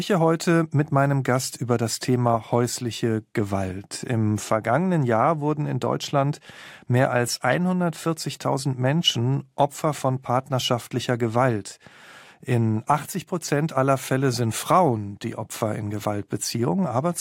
heute mit meinem Gast über das Thema häusliche Gewalt. Im vergangenen Jahr wurden in Deutschland mehr als 140.000 Menschen Opfer von partnerschaftlicher Gewalt. In 80 Prozent aller Fälle sind Frauen die Opfer in Gewaltbeziehungen, aber